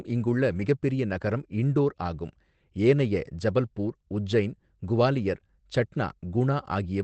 இங்குள்ள மிகப்பெரிய நகரம் இண்டோர் ஆகும், ஏனைய ஜபல்பூர், உஜ்ஜைன், குவாலியர், சட்னா, குணா ஆகியவை